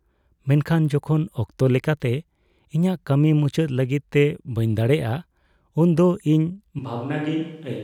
ᱢᱮᱱᱠᱷᱟᱱ ᱡᱚᱠᱷᱚᱱ ᱚᱠᱛᱚ ᱞᱮᱠᱟᱛᱮ ᱤᱧᱟᱹᱜ ᱠᱟᱹᱢᱤ ᱢᱩᱪᱟᱹᱫ ᱞᱟᱹᱜᱤᱫ ᱛᱮ ᱵᱟᱹᱧ ᱫᱟᱲᱮᱹᱭᱟᱜᱼᱟ, ᱩᱱ ᱫᱚ ᱤᱧ ᱵᱷᱟᱵᱽᱱᱟᱜᱤᱧ